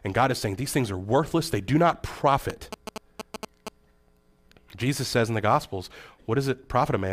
And God is saying, These things are worthless, they do not profit. Jesus says in the Gospels, What does it profit a man